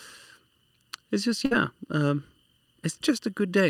It's just yeah, um, it's just a good day.